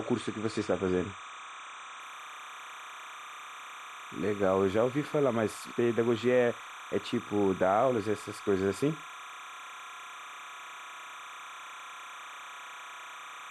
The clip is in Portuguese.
curso que você está fazendo? Legal, eu já ouvi falar, mas pedagogia é, é tipo dar aulas, essas coisas assim?